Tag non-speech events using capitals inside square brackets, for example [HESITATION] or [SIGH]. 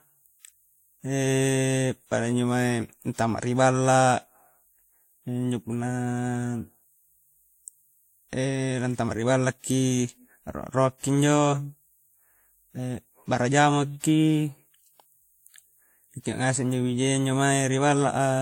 [HESITATION] pada injo mae antama ri balla, njo punna [HESITATION] lantama ri balla ki a'roa-roa ki injo [HESITATION] bara jamakki dikeo ngase injo mae bijayya riballa a